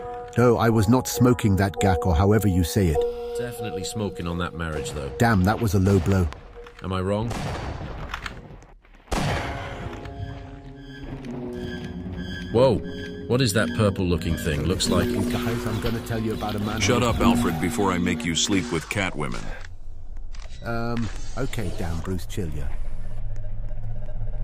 No, I was not smoking that gack or however you say it. Definitely smoking on that marriage though. Damn, that was a low blow. Am I wrong? Whoa, what is that purple-looking thing? Looks like... I'm going to tell you about a man... Shut up, Alfred, before I make you sleep with cat women. Um, okay, damn Bruce Chillier.